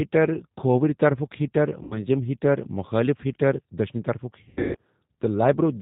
ہِٹَر کھوورِ طرفٗك ہِٹَر، مٔنزِم ہِٹَر، مُخٲلِف ہِٹَر دٔچِھنہِ طرفٗك ہِٹَر تہٕ لائبیرو